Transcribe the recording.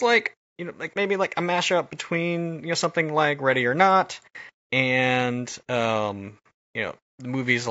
like you know, like maybe like a mashup between you know something like Ready or Not and um, you know movies